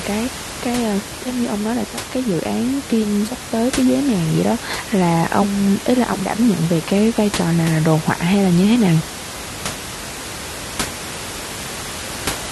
cái cái ờ, giống như ông nói là sắp cái dự án phim sắp tới cái giấy mèn gì đó là ông ý là ông đảm nhận về cái vai trò là đồ họa hay là như thế nào?